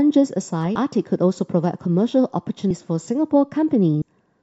challenges aside Arctic could also provide commercial opportunities for Singapore companies